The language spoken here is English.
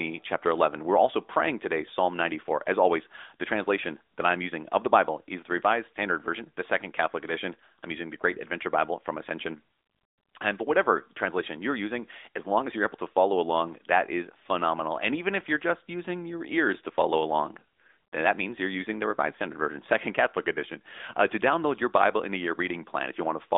chapter 11. We're also praying today Psalm 94. As always, the translation that I'm using of the Bible is the Revised Standard Version, the Second Catholic Edition. I'm using the Great Adventure Bible from Ascension. And but whatever translation you're using, as long as you're able to follow along, that is phenomenal. And even if you're just using your ears to follow along, then that means you're using the Revised Standard Version, Second Catholic Edition, uh, to download your Bible in a Year reading plan. If you want to